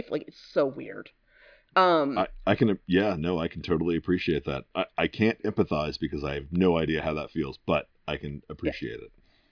Like, it's so weird. Um, I, I can, yeah, no, I can totally appreciate that. I, I can't empathize because I have no idea how that feels, but I can appreciate yeah.